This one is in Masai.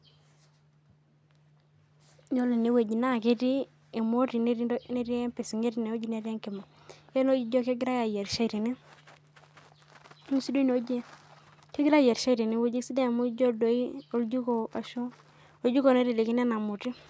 Yiolo enewueji netii emoti netii empisinget netii enkima yiolo enewueji ijo kegirai ayier shai tene ore si duo enewueji kegirai ayier shai esidai amu ijo naji oljikooitelekino ena moti